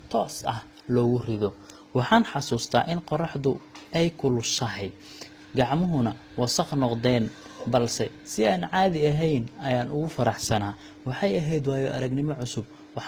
toos ah loogu rido. Waxaan xasuustaa in qorraxdu ay kulushahay, gacmuhuna wasakh noqdeen, balse si aan caadi ahayn ayaan ugu faraxsanaa. Waxay ahayd waayo-aragnimo cusub,